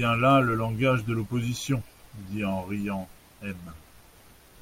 bien là le langage de l'opposition, dit en riant M.